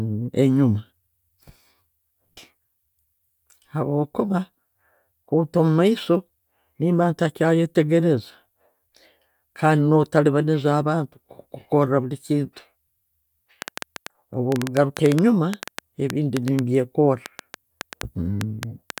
enjuuma habwobuka otto omumaiso niimba'nentayetegereza kandi no tabaniiza abantu kukoora bulikintu. Obwendigaruka enjuma, ebindi ndi byekora.